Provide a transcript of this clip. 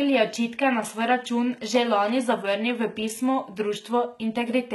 je očitke na svoj račun že lani zavrnil v pismu društvu Integriteta.